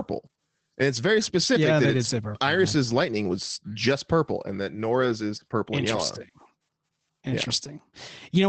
purple, and it's very specific. Yeah, they did say purple. Iris's yeah. lightning was just purple, and that Nora's is purple and yellow. Interesting. Yeah. You know,